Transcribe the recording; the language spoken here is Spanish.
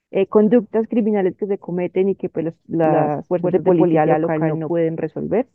eh, conductas criminales que se cometen y que pues, los- las fuerzas de policía local no pueden resolver.